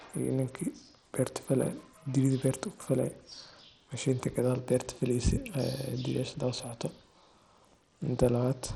iyo ninki beerta falaye dibiga beertu kufalaye mashinta gadhaal bera faleyse dibiyaasha daba socoto. Mida labaad